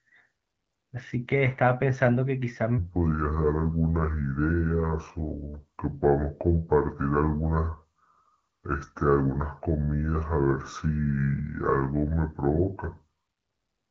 Así que estaba pensando que quizás me podrías dar algunas ideas o que podamos compartir algunas, este, algunas comidas a ver si algo me provoca.